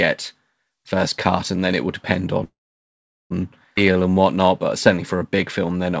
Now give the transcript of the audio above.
get first cut and then it will depend on deal and whatnot but certainly for a big film they're not